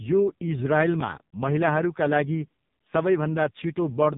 यो इजरायलमा महिलाहरूका लागि सबैभन्दा छिटो बढ्दै